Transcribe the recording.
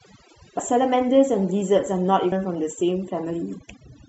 but salamanders and lizards are not even from the same family